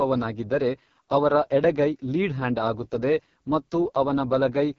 ಬಳಸುವವನಾಗಿದ್ದರೆ, ಅವರ ಎಡಗೈ lead hand ಆಗುತ್ತದೆ ಮತ್ತು ಅವನ ಬಲಗೈ